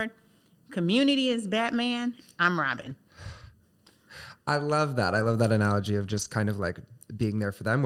community is batman i'm robin i love that i love that analogy of just kind of like being there for them